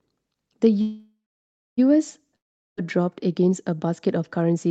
the U S dropped against a basket of currencies